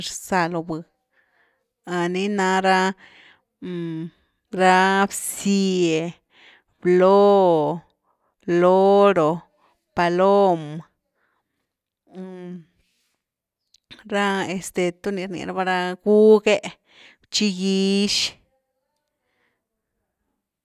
nirza lovh, ni na ra-ra bzye, blóh, loro, palom, ra este tu ni rni raba ra, gúg’e, bchi-gýx.